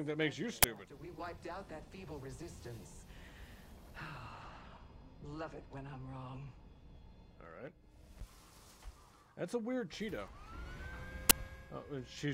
that makes you stupid. After we wiped out that feeble resistance. Love it when I'm wrong. All right. That's a weird Cheeto. Oh, she's